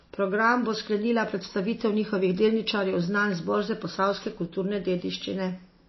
Program bo sklenila predstavitev njihovih delničarjev znanj z borze posavske kulturne dediščine.